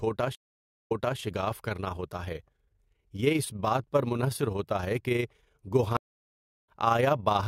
چھوٹا شگاف کرنا ہوتا ہے، یہ اس بات پر منحصر ہوتا ہے کہ گوہانجنی آیا باہر